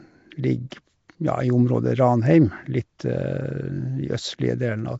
ligger, ja, i området Ranheim, litt i østlige delen av